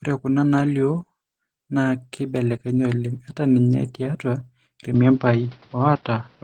Ore kuna naalioo naa keibelibelekenya oleng, ata ninye tiatua irmembai oata